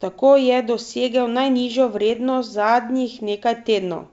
Tako je dosegel najnižjo vrednost zadnjih nekaj tednov.